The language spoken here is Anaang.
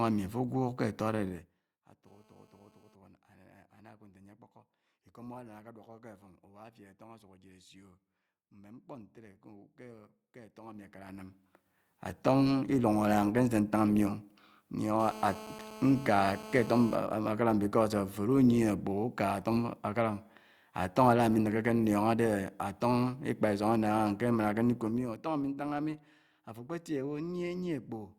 ámi àfò guòk kè átò dè dè átuk átuk átuk átuk átuk (s) ánákud ntè ányè ákpòkò ikòmmó álàn ákè duòkò kè áffòng uwáfid átòng ásuk ájèd ásió mmè mkpò ntèdè kè kè kè átòng ámi ákádi ánám. Átòng ilòng ánnáng ké nsuk ntáng ámi o because àfò ádunyèhè ákpògò ukàghà átòng mbákárá ò átòng álà ámi nnìkèkè ndiòngò ádè átòng ikpà isóng ánnáng m, nkè mànàkè ndikud mi o. Átòng ámi ntángá mi àfò ákpè tiê uníèghè niè akpògò